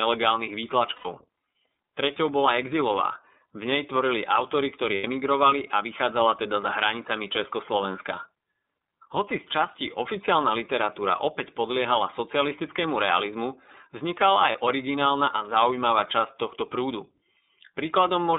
nelegálnych výtlačkov. Treťou bola exilová. V nej tvorili autory, ktorí emigrovali a vychádzala teda za hranicami Československa. Hoci z časti oficiálna literatúra opäť podliehala socialistickému realizmu, vznikala aj originálna a zaujímavá časť tohto prúdu – Príkladom môže